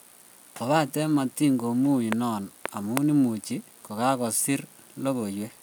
Kobaten matin komuin non amun imuch kogasirin logoiywek.